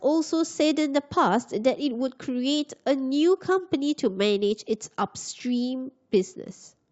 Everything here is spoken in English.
also said in the past that it would create a new company to manage its upstream business